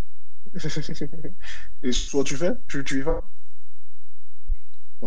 Et ce soir, tu fais tu, tu y vas